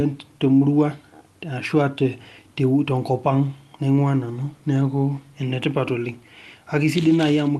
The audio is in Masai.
oleng' temurua ashua tenkop ang' naingua nanu, neeku enetipat oleng'. Kake sidai naaji amu